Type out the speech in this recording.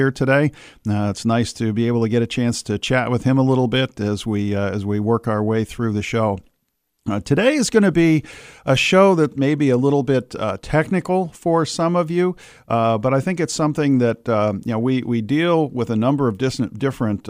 here today. it's nice to be able to get a chance to chat with him a little bit as we as we work our way through the show. Uh, today is going to be a show that may be a little bit uh, technical for some of you, uh, but I think it's something that uh, you know we we deal with a number of dis- different